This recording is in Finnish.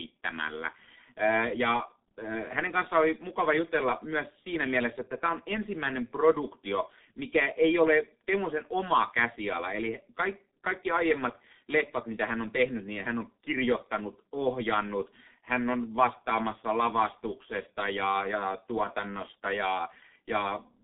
heittämällä. Ja hänen kanssa oli mukava jutella myös siinä mielessä, että tämä on ensimmäinen produktio, mikä ei ole Temosen oma käsiala. Eli kaikki kaikki aiemmat leffat, mitä hän on tehnyt, niin hän on kirjoittanut, ohjannut, hän on vastaamassa lavastuksesta ja, ja tuotannosta ja, ja